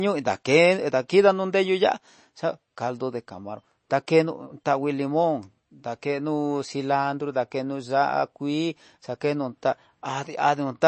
ñoo dake dakidá nonyeyo yá caldo de camaron dakeno tangui limón, dakeno cilandro dekeno ya'á kuii dakeno taá adii adii ún tá